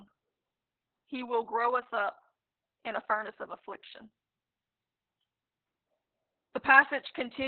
He will grow us up in a furnace of affliction. The passage